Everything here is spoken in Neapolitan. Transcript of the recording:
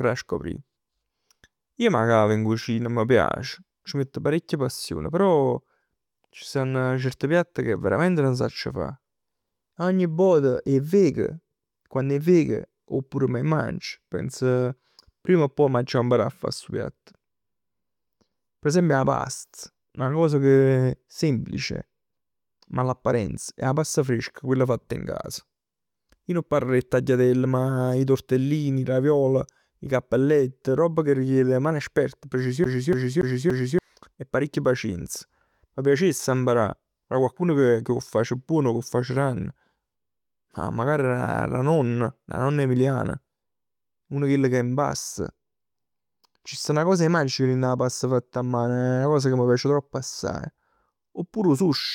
da scoprì. Ij m' 'a cavo in cucina, m' piace, c' mett nu sacc 'e passion, però c' stann certi piatt ca verament nun sacc fa. Ogni vot 'e veg. Quann 'e veg, oppure m' 'e mangio pens, prima o poi m'aggia imparà a fa stu piatt. Per esempio 'a pasta, 'na cosa che semplice all'apparenza. È 'a pasta fresca chella fatt in casa. Ij nun parlo d' 'e tagliatell, ma 'e tortellini, 'e raviol, 'e cappellett, roba ca richiede mani esperte, precisione sacc 'e pacienz. M' piacess a imparà da cocched'un ca 'e face buon, ca 'e face d'anni, ma magari da 'na nonna, 'na nonna emiliana. Una 'e chell ca impasta. Ci sta 'na cosa 'e magica dint 'a pasta fatta a mano, è 'na cosa ca m' piace tropp assaje. Oppure 'o sushi,